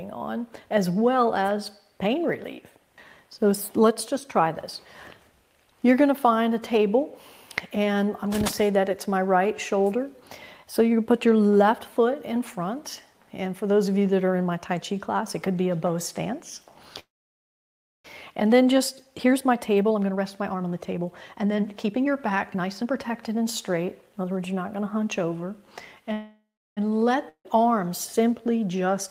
on, as well as pain relief. So let's just try this. You're going to find a table, and I'm going to say that it's my right shoulder. So you put your left foot in front, and for those of you that are in my Tai Chi class, it could be a bow stance. And then just, here's my table, I'm gonna rest my arm on the table. And then keeping your back nice and protected and straight, in other words, you're not gonna hunch over, and let arms simply just